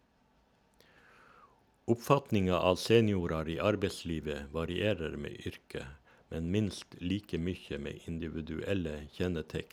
Oppfatninga av seniorar i arbeidslivet varierer med yrke, men minst like mykje med individuelle kjenneteikn.